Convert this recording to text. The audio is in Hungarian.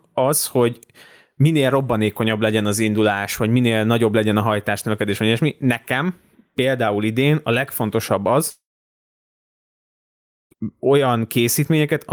az, hogy minél robbanékonyabb legyen az indulás, vagy minél nagyobb legyen a hajtás. növekedés, vagy ilyesmi. Nekem például idén a legfontosabb az, olyan készítményeket,